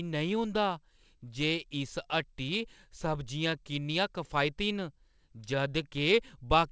नेईं औंदा जे इस हट्टी सब्जियां किन्नियां किफायती न जद् के बाकी